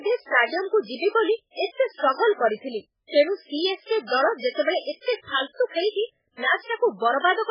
ଦେଇ ଷ୍ଟାଡିୟମକୁ ଯିବି ବୋଲି ଏତେ ଷ୍ଟ୍ରଗଲ୍‌ କରିଥିଲି, ତେଣୁ ସି.ଏସ୍.କେ. ଦଳ ଯେତେବେଳେ ଏତେ ଫାଲ୍‌ତୁ ଖେଳିକି ମ୍ୟାଚ୍‌ଟାକୁ ବରବାଦ